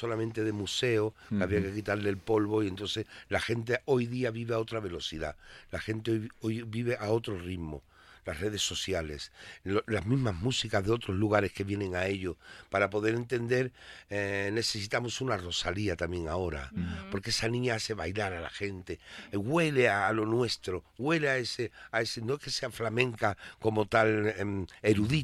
solamente de museo, que había que quitarle el polvo y entonces la gente hoy día vive a otra velocidad, la gente hoy, vive a otro ritmo las redes sociales, las mismas músicas de otros lugares que vienen a ellos. Para poder entender, eh, necesitamos una Rosalía también ahora, porque esa niña hace bailar a la gente, eh, huele a, lo nuestro, huele a ese, a ese, no es que sea flamenca como tal em, erudita,